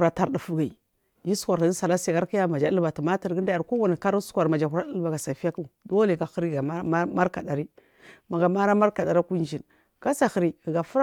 tar dufugiyi uskurk disalase garik ya maja dilbar tumatur gumda ary kuwani kari uskur majakura diba maja faiy dule gahiri gamai lamarkadari magamaila markadari aku inyi kiga fura